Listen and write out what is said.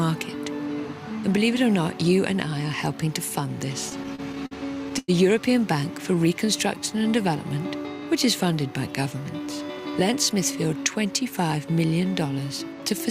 market. And believe it or not, you and I are helping to fund this. The European Bank for Reconstruction and Development, which is funded by governments, lent Smithfield $25 million to